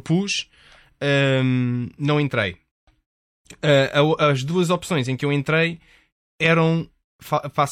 pus hum, não entrei. as duas opções em que eu entrei eram, fa faço